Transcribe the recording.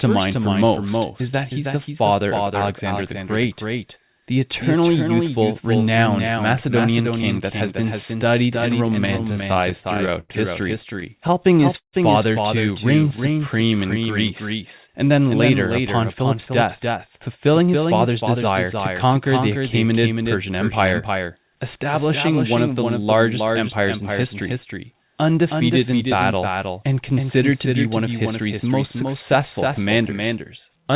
first to mind for most is that he's the father of Alexander the Great, the eternally youthful, renowned Macedonian king that has been studied and romanticized throughout history, helping his father to reign supreme in Greece, and then later, upon Philip's death, fulfilling his father's desire to conquer the Achaemenid Persian Empire, establishing one of the largest empires in history, undefeated in battle and considered to be one of history's most successful commanders.